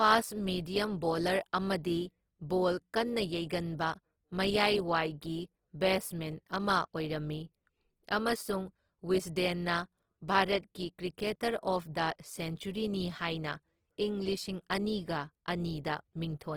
Fast medium bowler ꯑꯃꯗꯤ ball ꯀꯟꯅ ꯌꯩꯒꯟꯕ ꯃꯌꯥꯏ ꯋꯥꯏꯒꯤ ꯕꯦꯠꯁꯃꯦꯟ ꯑꯃ ꯑꯣꯏꯔꯝꯃꯤ ꯑꯃꯁꯨꯡ ꯋꯤꯁꯗꯦꯟꯅ ꯚꯥꯔꯠꯀꯤ ꯀ꯭ꯔꯤꯀꯦꯇꯔ ꯑꯣꯐ ꯗ ꯁꯦꯟꯆꯨꯔꯤꯅꯤ ꯍꯥꯢꯅ ꯢꯪ ꯂꯤꯁꯤꯡ ꯑꯅꯤꯒ ꯑꯅꯤꯗ ꯃꯤꯡꯊꯣꯟꯈꯤ꯫